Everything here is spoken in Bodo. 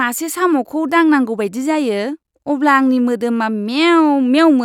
मासे साम'खौ दांनांगौ बायदि जायो, अब्ला आंनि मोदोमा मेव मेव